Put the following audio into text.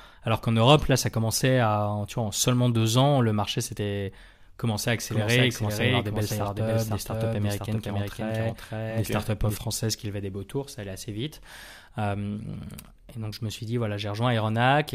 Alors qu'en Europe, là, ça commençait à, tu vois, en seulement deux ans, le marché s'était commencé à accélérer, il commençait à y avoir des belles startups, des startups américaines qui rentraient, des startups françaises qui levaient des beaux tours, ça allait assez vite. Euh, et donc je me suis dit, voilà, j'ai rejoint Aeronac